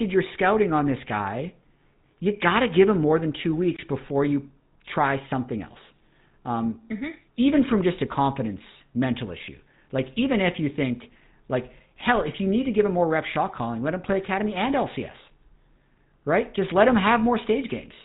your scouting on this guy, you got to give him more than two weeks before you try something else. Um, mm-hmm. Even from just a confidence mental issue. Like even if you think like Hell, if you need to give him more rep shot calling, let him play academy and LCS, right? Just let him have more stage games.